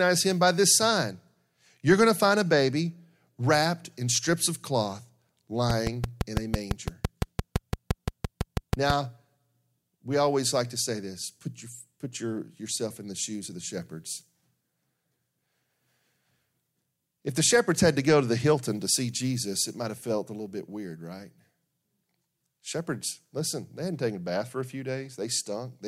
him by this sign. You're going to find a baby wrapped in strips of cloth, lying in a manger. Now, we always like to say this put, your, put your, yourself in the shoes of the shepherds. If the shepherds had to go to the Hilton to see Jesus, it might have felt a little bit weird, right? Shepherds, listen, they hadn't taken a bath for a few days. They stunk. They'd